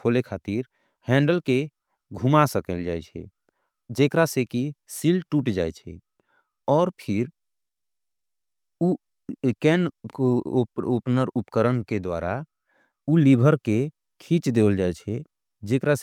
खोले खातीर हैंडल के घुमा सकेल जायें। जेकरा से की सिल तूट जायें। और फिर कैन उपनर उपकरन के द्वारा उ लिवर के खीच देवल जायें। जेकरा